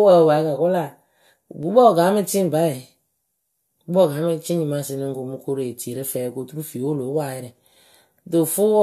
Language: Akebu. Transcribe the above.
wɨ paa ka kʊla gukpǝ wɨ kah mɨ cɩɩ ŋpa e. gukpǝ wɨ kah mɨ cɩɩ nyɩmaasɩ lɨŋ ko mɨ koru etii rɨ fɛɛ kɨ oturu fiiwe wɨ lóo poŋ ayɩrɩ do fʊʊwǝ